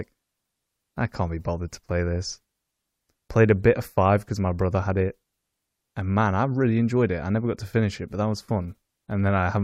I can't be bothered to play this. Played a bit of five because my brother had it, and man, I really enjoyed it. I never got to finish it, but that was fun. And then I haven't